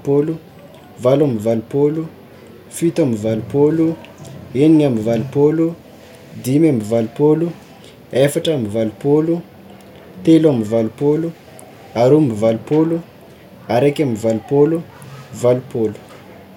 valopôlo, valo amby valopôlo, fito amby valopôlo, eniny amby valopôlo, dimy amby valopôlo, efatra amby valopôlo, telo amby valopôlo, aroa amby valopôlo, araiky amby valopôlo, valopolo.